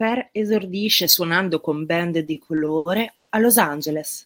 esordisce suonando con band di colore a Los Angeles.